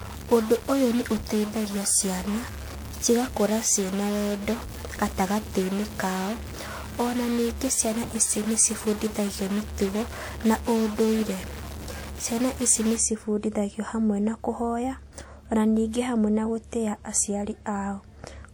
Ũndũ ũyũ nĩ ũteithagia ciana cigakũra ciĩna wendo gatagatĩinĩ kao, ona nĩngĩ ciana ici nĩ cibundithagio mitugo, na ũndũire. Ciana ici nĩcibundithagio hamwe na kũhoya, ona ningĩ hamwe na gũtĩa aciari ao.